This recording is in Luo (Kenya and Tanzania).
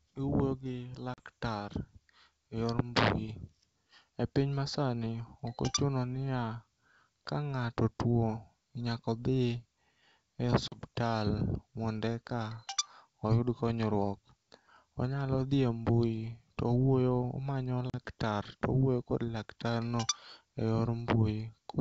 iwuoyo gi laktar e yor mbui.E piny masani okochunoniya kang'ato tuo tnyakodhi e osuptal mondeka oyud konyruok. Onyalo dhie mbui towuoyo, tomanyo laktar towuoyo kod laktarno e yor mbui.